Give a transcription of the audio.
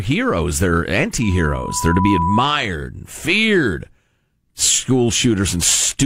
heroes. They're anti heroes. They're to be admired and feared. School shooters and stupid,